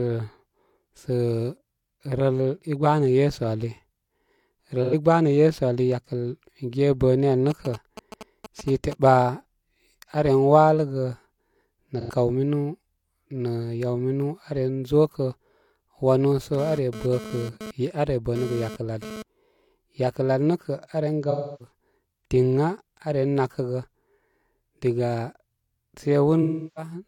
sə rəl i gbaanə yesu ali rəl i gbaanə yesu ali yakəl mi ge bəni al nə' kə', siti ɓa aren waləgə nə' kaw minu nə yaw minu aa ren zokə wanubarubar sə aa re bə kə' aa re bənəgə yakəl ani yakəl ali nə kə' aa ren diŋa aa nakə' gə diga se won